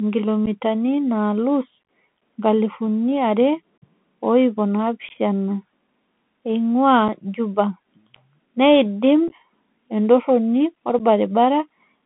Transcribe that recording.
inkilomitani naalus nkalifuni are o iip oopishana eingua Juba, neidim entoroni olbaribara